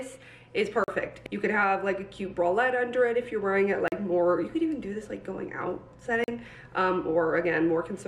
this is perfect. You could have like a cute bralette under it if you're wearing it like more, you could even do this like going out setting um, or again more